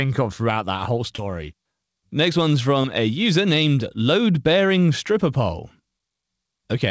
think of throughout that whole story. Next one's from a user named Load Bearing Stripper Pole. Okay.